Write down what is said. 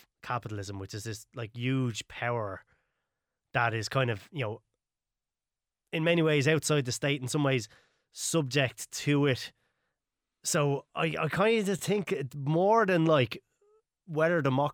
capitalism, which is this like huge power that is kind of you know in many ways outside the state, in some ways subject to it so I, I kind of think more than like whether